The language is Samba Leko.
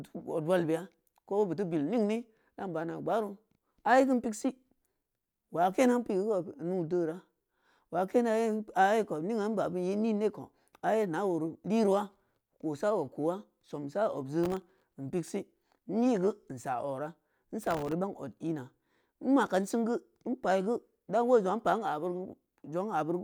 woigeu bu ba fa a waken do wa mu ee tu kunu ma ma le, waken-da mun ba na gbaaro da mun ba na b-uf-u o’walbeya ko bu teu bil ningni dan ba na gbaaro, aye geu in pig si, wakena npigeu geu o-b nau deura wakena yeig aye ko nin ng’a nba bin ee nin ye ko aye na’a oru liro’a, ko’o sa ob ko’a som sa ob jeuma npig si in ei geu, nsa o’ora, nsa oreu, geu ban od ii na, nma kaan sing geu in paai geu dan woii zongn’a npa n’a beureu g-e-u zongn’a n’a bereu